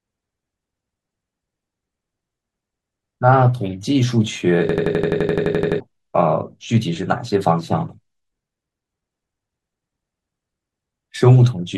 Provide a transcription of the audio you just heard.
那统计数学呃，具体是哪些方向的生物统计。